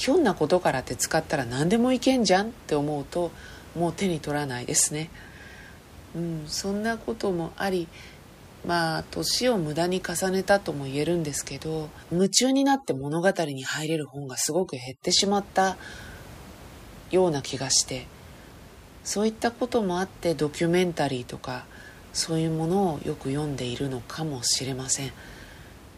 ひょんなことからって使ったら何でもいけんじゃんって思うともう手に取らないですね。うん、そんなこともありまあ年を無駄に重ねたとも言えるんですけど夢中になって物語に入れる本がすごく減ってしまったような気がしてそういったこともあってドキュメンタリーとかそういうものをよく読んでいるのかもしれません。